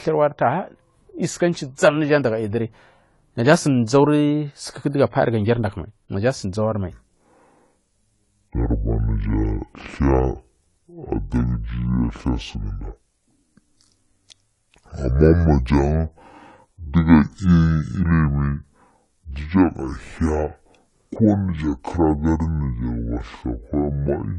athou waraa iskamehi zal duja inda gara nul diri naja asni zauri suku dugu a suri ga gari nda kumai zaun mal gaduban adaguju duja athai suguda ama manaja althou ulimi ku naja akura fari naja bathuka to